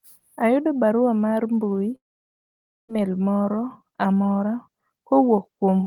ayudo barua mar mbui email moro amora kowuok kuom